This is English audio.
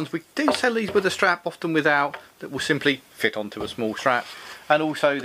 we do sell these with a strap, often without, that will simply fit onto a small strap. And also